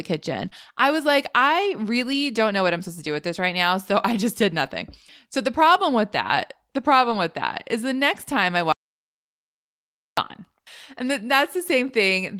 kitchen. I was like, I really don't know what I'm supposed to do with this right now. So I just did nothing. So the problem with that, the problem with that is the next time I walked gone. And that's the same thing